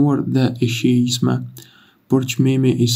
dhe e shijshme, por çmimi i